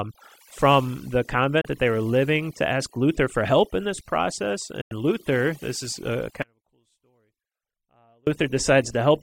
from the convent that they were living to ask Luther for help in this process. And Luther, this is a, kind Luther decides to help